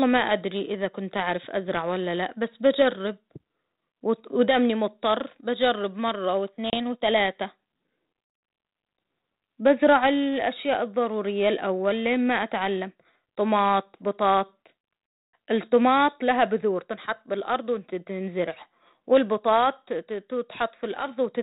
ما أدري إذا كنت أعرف أزرع ولا لأ بس بجرب، و-ودمني مضطر بجرب مرة واثنين وثلاثة، بزرع الأشياء الضرورية الأول لين ما أتعلم، طماط ،بطاط.، الطماط لها بذور تنحط بالأرض وتنزرع والبطاط تتحط في الأرظ